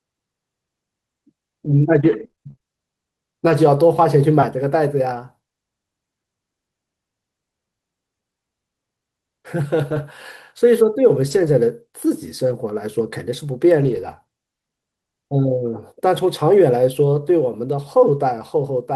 嗯那就那就要多花钱去买这个袋子呀。所以说，对我们现在的自己生活来说，肯定是不便利的。嗯，但从长远来说，对我们的后代、后后代